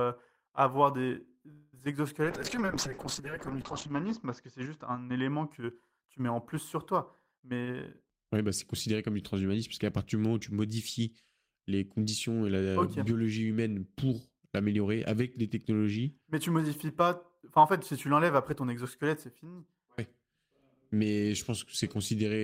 avoir des exosquelettes, est-ce que même c'est considéré comme du transhumanisme parce que c'est juste un élément que tu mets en plus sur toi Mais oui, bah, c'est considéré comme du transhumanisme parce qu'à partir du moment où tu modifies les conditions et la biologie humaine pour l'améliorer avec les technologies. Mais tu modifies pas Enfin, en fait, si tu l'enlèves après ton exosquelette, c'est fini. Oui. Mais je pense que c'est considéré